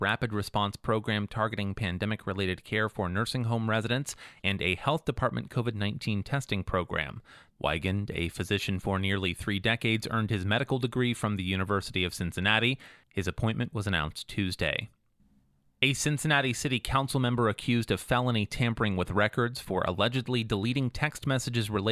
rapid response program targeting pandemic related care for nursing home residents and a health department COVID 19 testing program. Wiegand, a physician for nearly three decades, earned his medical degree from the University of Cincinnati. His appointment was announced Tuesday. A Cincinnati City Council member accused of felony tampering with records for allegedly deleting text messages related